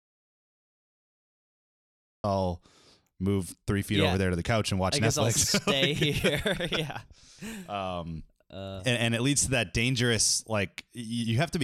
I'll move three feet yeah. over there to the couch and watch I Netflix. I'll stay here. yeah. Um, uh, and, and it leads to that dangerous, like, you have to be